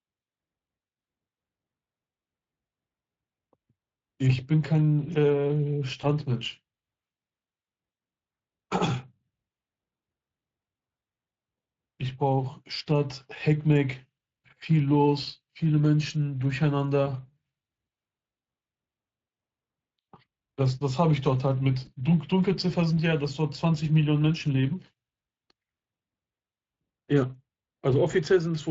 Ich bin kein äh, Strandmensch. Ich brauche Stadt, Heckmeck, viel los, viele Menschen, durcheinander. Das, das habe ich dort halt mit. Dun Dunkelziffer sind ja, dass dort 20 Millionen Menschen leben. Ja. Also offiziell sind es wohl